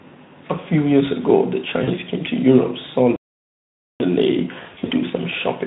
A few years ago the Chinese came to Europe solely to do some shopping